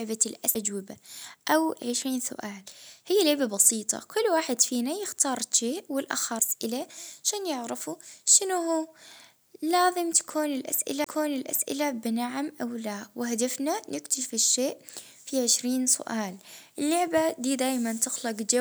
لعبة مع أصحابي خاصة لعبة الرمي والبالوت فيها هلبا منافسة